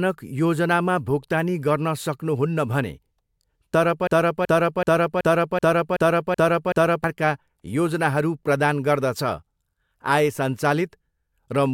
मानक योजनामा भुक्तानी गर्न सक्नुहुन्न भने, तर पनि प्रकारका योजनाहरू प्रदान गर्दछ, आय सञ्चालित र